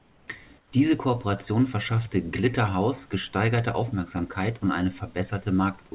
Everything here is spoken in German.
Diese Kooperation verschaffte Glitterhouse gesteigerte Aufmerksamkeit und eine verbesserte